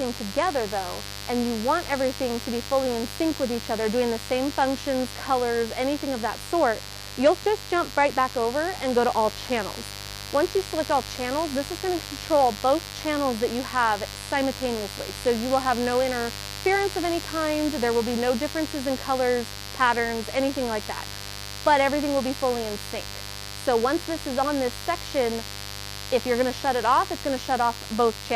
together though, and you want everything to be fully in sync with each other, doing the same functions, colors, anything of that sort, you'll just jump right back over and go to all channels. Once you select all channels, this is gonna control both channels that you have simultaneously. So you will have no interference of any kind, there will be no differences in colors, patterns, anything like that but everything will be fully in sync. So once this is on this section, if you're gonna shut it off, it's gonna shut off both